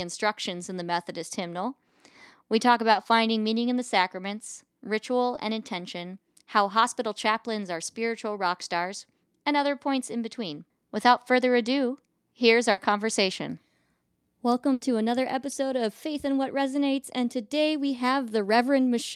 instructions in the Methodist hymnal. We talk about finding meaning in the sacraments, ritual and intention, how hospital chaplains are spiritual rock stars, and other points in between. Without further ado, here's our conversation. Welcome to another episode of Faith and What Resonates, and today we have the Reverend Michelle